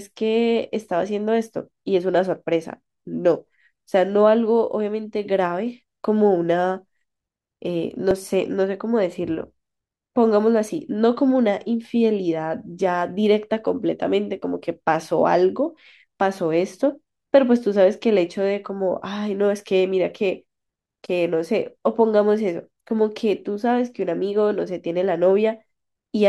que estaba haciendo esto y es una sorpresa. No, o sea, no algo obviamente grave como una, eh, no sé, no sé cómo decirlo pongámoslo así, no como una infidelidad ya directa completamente, como que pasó algo, pasó esto, pero pues tú sabes que el hecho de como, ay, no, es que mira que que no sé, o pongamos eso, como que tú sabes que un amigo, no sé, tiene la novia y